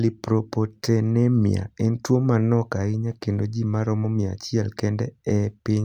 Abetalipoproteinemia en tuo manok ahinya kendo ji maromo mia achiel kende e piny